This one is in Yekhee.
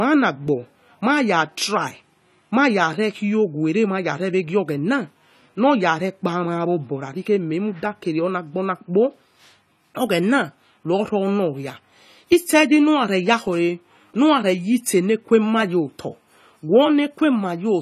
ma nagoo najag try mayamekhowe re vegi oghema noyarekpamaobo nariri emukhakerewonagbonakpo aghena novomaya motedy minare jakhore nuraregetse nekuena yoto wonequemaystona